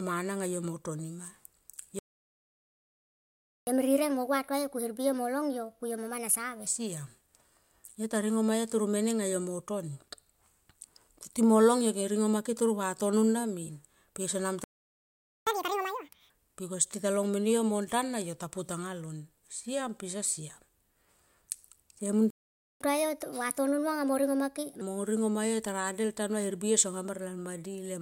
mana nga yo mo toni ma, yo me rireng mo gua tua yo ku hermbi yo mo long yo ku yo moma na save siam. Yo ta ringo ma yo toro mene nga yo mo toni kutimo long yo kutimo long yo ke ringo make toro vatono na min pe yo sona mun tua di yota ringo ma yo a bikos tita long mene yo monta na yo ta pu tanga lon siam pe so siam. Se mun tua yo vatono nua nga mo ringo ma ke mo ringo ma yo mo radel tanua hermbi ke son hamar lolmadi